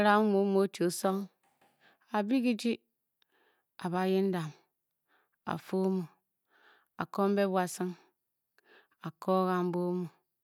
a-mu, muu omu o-chi o-song, a- byi kijii a-ba yip ndam a-fe omu, a-ko mbe bua sung, a-ko gambe omu